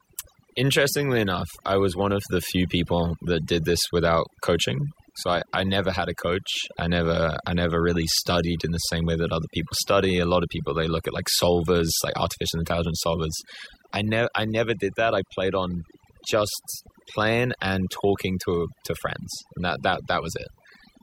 Interestingly enough, I was one of the few people that did this without coaching. So I, I never had a coach. I never I never really studied in the same way that other people study. A lot of people they look at like solvers, like artificial intelligence solvers. I never I never did that. I played on just playing and talking to to friends, and that that that was it.